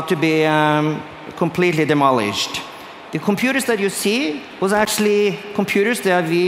to be um, completely demolished. The computers that you see was actually computers that we